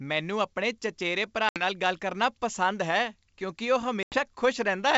ਮੈਨੂੰ ਆਪਣੇ ਚਚੇਰੇ ਭਰਾ ਨਾਲ ਗੱਲ ਕਰਨਾ ਪਸੰਦ ਹੈ ਕਿਉਂਕਿ ਉਹ ਹਮੇਸ਼ਾ ਖੁਸ਼ ਰਹਿੰਦਾ